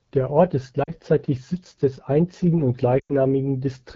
Der Ort ist gleichzeitig Sitz des einzigen und gleichnamigen